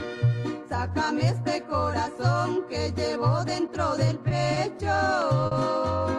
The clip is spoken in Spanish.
Sácame este corazón que llevo dentro del pecho.